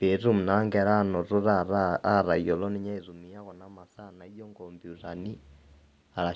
pee etum naa inkera ainoto taata aatayiolo ninye aitumia kuna masaa naijo inkomputani arashu